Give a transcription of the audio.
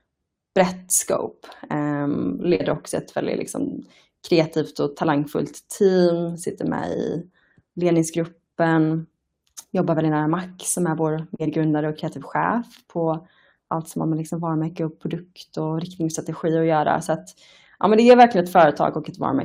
brett scope. Um, leder också ett väldigt liksom, kreativt och talangfullt team, sitter med i ledningsgruppen, jobbar nära Mack som är vår medgrundare och kreativ chef på allt som har med liksom varumärke och produkt och riktningsstrategi att göra. Så att, ja, men det är verkligen ett företag och ett varumärke